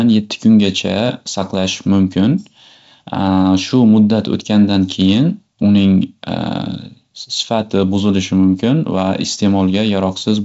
yetti kungacha saqlash mumkin shu muddat o'tgandan keyin uning sifati buzilishi mumkin va iste'molga yaroqsiz